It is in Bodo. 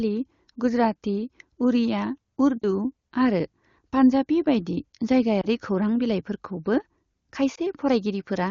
गुजराती, उड़िया, उर्दु आरो पान्जाबी बायदि जायगायारि खौरां बिलाइफोरखौबो खायसे फरायगिरिफोरा